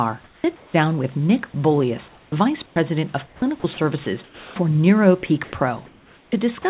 Parr sits down with Nick Bolius, Vice President of Clinical Services for NeuroPeak Pro, to discuss